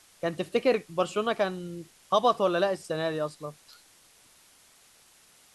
كان تفتكر برشلونه كان هبط ولا لا السنه دي اصلا